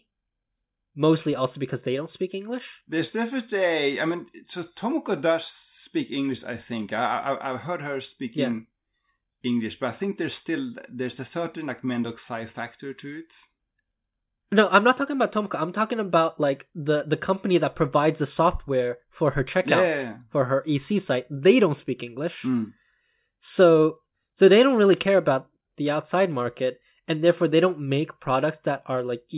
Mostly also because they don't speak English. There's definitely, I mean, so Tomoko does speak English. I think I, I have heard her speaking yeah. English, but I think there's still there's a certain like Mendok factor to it. No, I'm not talking about Tomoko. I'm talking about like the the company that provides the software for her checkout yeah. for her EC site. They don't speak English, mm. so so they don't really care about the outside market, and therefore they don't make products that are like